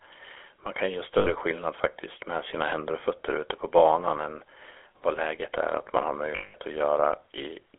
man kan göra större skillnad faktiskt med sina händer och fötter ute på banan än vad läget är att man har möjlighet att göra i